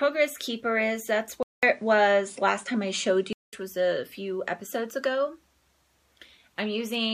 progress keeper is, that's where it was last time I showed you, which was a few episodes ago. I'm using